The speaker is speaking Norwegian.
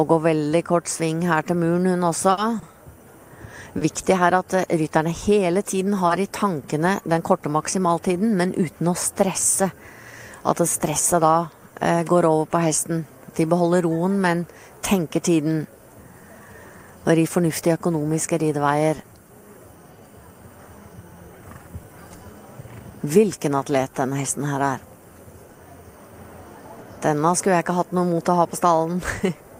Og går veldig kort sving her til muren, hun også. Viktig her at eh, rytterne hele tiden har i tankene den korte maksimaltiden, men uten å stresse. At stresset da Eh, går over på hesten. De beholder roen, men tenker tiden. Og rir fornuftige økonomiske rideveier. Hvilken atlet denne hesten her er. Denne skulle jeg ikke hatt noe mot å ha på stallen.